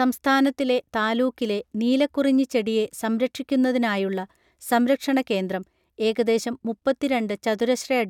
സംസ്ഥാനത്തിലെ താലൂക്കിലെ നീലക്കുറിഞ്ഞി ചെടിയെ സംരക്ഷിക്കുന്നതിനായുള്ള സംരക്ഷണ കേന്ദ്രം ഏകദേശം മുപ്പത്തി രണ്ട് ചതുരശ്രയടി